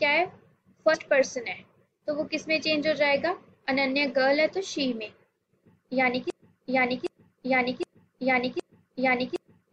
क्या है first person है तो वो किस में चेंज हो जाएगा अनन्या गर्ल है तो शी में यानी कि जाएगा